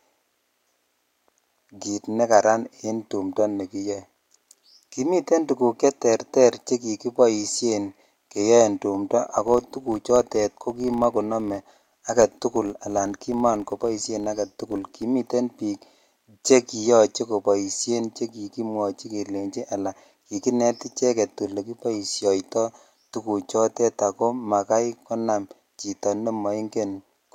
kit nekaran en tumto nekiyoe kimi tuguk che terter che kikiboishrn yon kiyoe ako tukuchotet ko kimakomome chito agetukul alan kiman koname agetul kimiten bik che kiyoche koboishen chekimwochi sla kikinet icheget ole kiboishoitoi tuguchotet ako maksi konam chito nemoingen ole